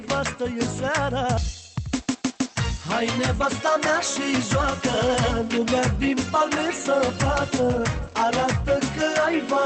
nevastă e seara Hai nevasta mea și joacă Lumea din palme să bată Arată